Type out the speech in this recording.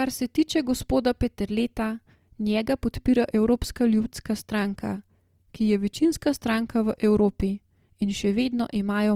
Kar se tiče gospoda Peterleta, njega podpira Evropska ljudska stranka, ki je večinska stranka v Evropi, in še vedno imajo